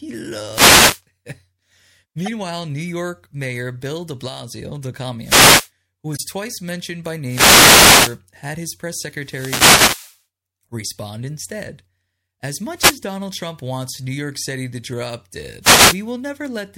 He lost it. Meanwhile, New York Mayor Bill de Blasio, the Camio, who was twice mentioned by name in Trump's order, had his press secretary respond instead. As much as Donald Trump wants New York City to drop dead, we will never let